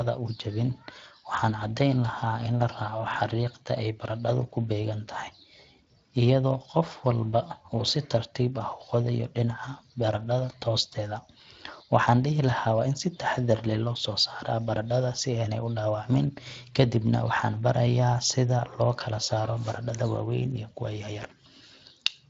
u jabin. Waxaan caddeyn lahaa in la raaco xariiqda ay baradhadu ku beegan tahay, iyadoo qof walba uu si tartiib ah u qodayo dhinaca baradhada hoosteeda. Waxaan dhihi lahaa waa in si taxadar leh loo soo saaraa baradhada si aanay u dhaawacmin. Kadibna waxaan barayaa sida loo kala saaro baradhada waaweyn iyo kuwa yaryar,